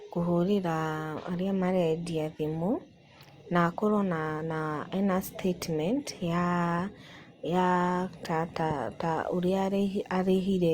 kũhũrĩra arĩa marendia thimũ, na akorwo na ena statement ya ta ũrĩa arĩhire